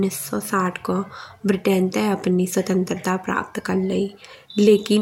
उन्नीस सौ साठ को ब्रिटेन ते अपनी स्वतंत्रता प्राप्त कर लाई। लेकिन